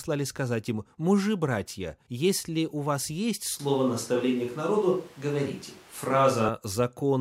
послали сказать им «Мужи-братья, если у вас есть слово наставления к народу, говорите». Фраза «закон